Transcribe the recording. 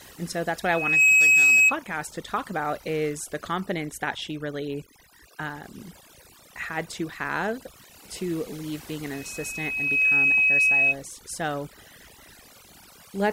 And so that's what I wanted to bring her on the podcast to talk about is the confidence that she really um, had to have to leave being an assistant and become a hairstylist. So let's